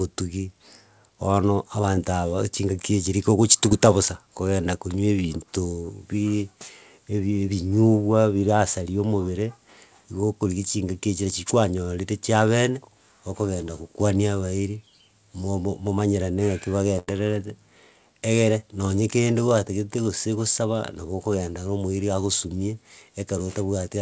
obotugi bono abanto aba bachingaki echiri ka ogochituguta bosa kogenda konywa ebintoooo biiii ebi ebinyugwa birasaria omobere, igo okorigi chingaki chiri kwanyorire chia beene, okogenda gokwania abairi, mo mo momanyerane ng'aki. bagendererete, egere nonye kende gwatagete gose gosaba nabo okogenda na omoiri agosumie ekero otabwati